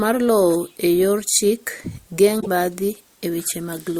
mar lowo e yor chik geng'o mibathi e weche mag